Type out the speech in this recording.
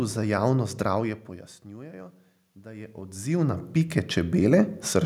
za javno zdravje pojasnjujejo, da je odziv na pike čebele,